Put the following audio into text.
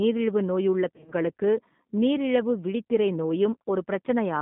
நீரிழிவு நோயுள்ள பெண்களுக்கு நீரிழவு விழித்திரை நோயும் ஒரு பிரச்சனையாக